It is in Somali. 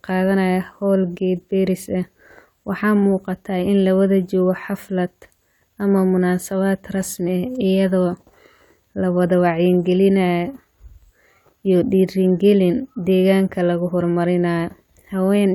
kagebgadanayo xool geed beris ah, waxa mugata 8n lawada jogo haflad ama munasabad rasmi ah, iyado lawada wacyi galinayo iyo girigalin deqanka laguxormarinyo, xawen